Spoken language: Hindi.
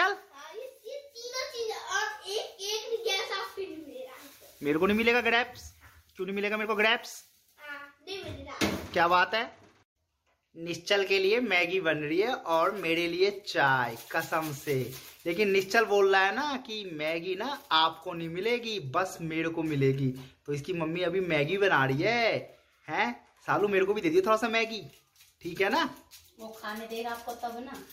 हाँ, मेरे को नहीं मिलेगा ग्रेप्स क्यों नहीं मिलेगा मेरे को हाँ, ग्रेप्स क्या बात है निश्चल के लिए मैगी बन रही है और मेरे लिए चाय कसम से लेकिन निश्चल बोल रहा है ना कि मैगी ना आपको नहीं मिलेगी बस मेरे को मिलेगी तो इसकी मम्मी अभी मैगी बना रही है हैं सालू मेरे को भी दे दिए थोड़ा सा मैगी ठीक है ना वो खाने देगा आपको तब ना